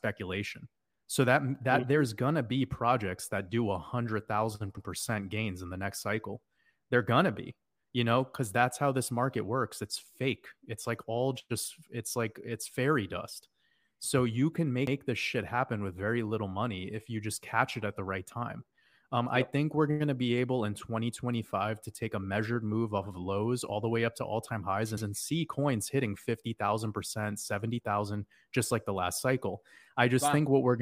speculation. So that that mm-hmm. there's going to be projects that do a hundred thousand percent gains in the next cycle. They're going to be you know, because that's how this market works. It's fake. It's like all just, it's like, it's fairy dust. So you can make this shit happen with very little money if you just catch it at the right time. Um, I think we're going to be able in 2025 to take a measured move off of lows all the way up to all time highs and see coins hitting 50,000%, 70,000, just like the last cycle. I just wow. think what we're going